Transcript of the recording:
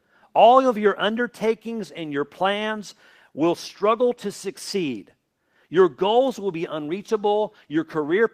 All of your undertakings and your plans will struggle to succeed. Your goals will be unreachable. Your career